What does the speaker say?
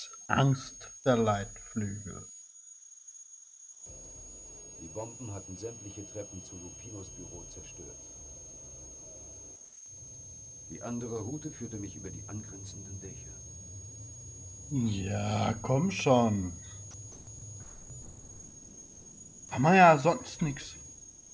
Angst der Leitflügel Die Bomben hatten sämtliche Treppen zu Lupinos Büro zerstört. Die andere Route führte mich über die angrenzenden Dächer. Ja, komm schon. Haben wir ja sonst nichts.